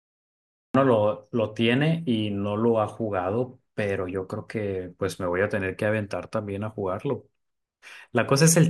hermano lo, lo tiene y no lo ha jugado, pero yo creo que pues me voy a tener que aventar también a jugarlo. La cosa es el